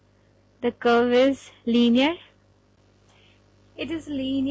The curve is linear. It is linear